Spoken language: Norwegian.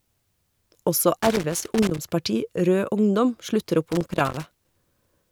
Også RVs ungdomsparti, Rød Ungdom, slutter opp om kravet.